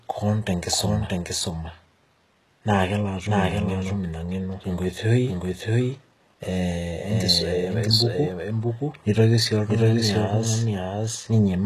keon tenkisuma na kelo atum inangeno tenkooitoi embuku, nitoki ninye oltungani aas ninye